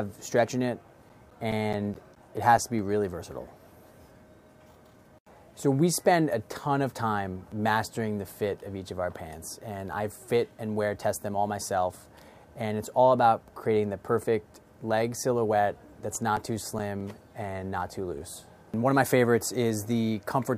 stretch in it, and it has to be really versatile. So we spend a ton of time mastering the fit of each of our pants, and I fit and wear test them all myself, and it's all about creating the perfect leg silhouette that's not too slim and not too loose. And one of my favorites is the Comfort